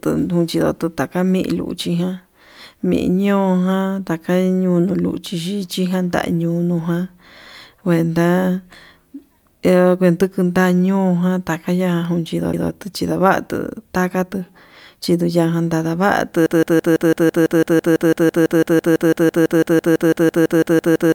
xhindoto taka milo'o chijan niñoján, taka ñono luchi chiyikan tañuu ñunujan kuenta endu undu kundañiu kuan takaya nduchi ndo'o tuchi ndavatuu takatuu yajan ndadavatuu